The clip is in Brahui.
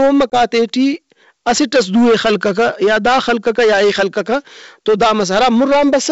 تومکاتے ٹی اسٹ ئس دُوئے خلککہ یا دا خلککہ یا اے خلککہ تو دا مس ہرا مُرآن